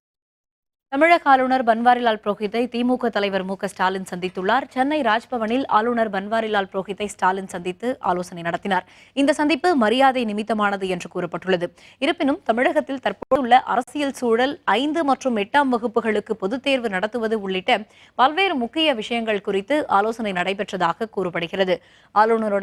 தமிழக ஆளுநர் பன்வாரிலால் புரோஹித்தை திமுக தலைவர் மு ஸ்டாலின் சந்தித்துள்ளார் சென்னை ராஜ்பவனில் ஆளுநர் பன்வாரிலால் புரோஹித்தை ஸ்டாலின் சந்தித்து ஆலோசனை நடத்தினார் இந்த சந்திப்பு மரியாதை நிமித்தமானது என்று கூறப்பட்டுள்ளது இருப்பினும் தமிழகத்தில் தற்போதுள்ள அரசியல் சூழல் ஐந்து மற்றும் எட்டாம் வகுப்புகளுக்கு பொதுத் தேர்வு நடத்துவது உள்ளிட்ட பல்வேறு முக்கிய விஷயங்கள் குறித்து ஆலோசனை நடைபெற்றதாக கூறப்படுகிறது ஆளுநருடனான